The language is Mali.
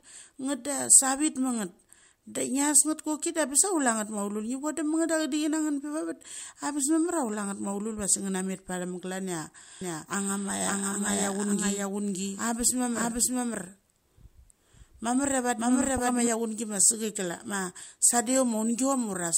ngeth de sa vit ma ngeth. De ngasnget choki da bes a kule nget maulul ngi vodum manget da acha dicinangn be va vat. Abas mamar a kule ngeth maulul va sik ngn na met pathm glan ia angama chaungi. Abes mamar mamar ia vadi mamar pakama laungi ma segik klan ma sudeiom maungiom ura